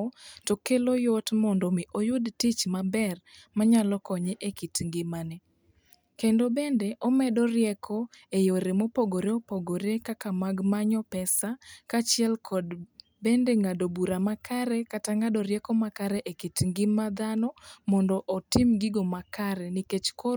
to kelo yot mondo omi oyud tich maber manyalo konye e kit ngimane. Kendo bende omedo rieko e yore mopogore opogore kaka mag manyo pesa kaachiel kod bende ng'ado bura makare kata ng'ado rieko makare e kit ngima ndano mondo otim gigo makare nikech koro